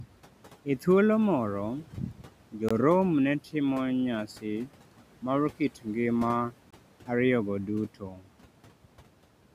e thuolo moro, jo-rome ne timo nyas mar kit ngima ariyo go duto